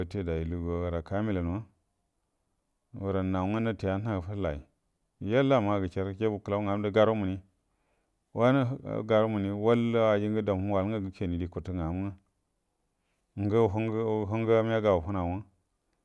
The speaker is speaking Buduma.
wate day, lugu rakkamilanma huran naw ngwə nətəya nəfəllay yalma gəeəar gəaabal kəlau ngagəm gərə garuə minie, wallə ajingə dau mhu waw ngwə gəkiannie kulə ngamma, ngə huangagənga gau funaw’a